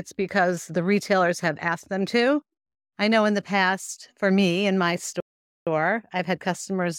it's because the retailers have asked them to. I know in the past, for me in my store, I've had customers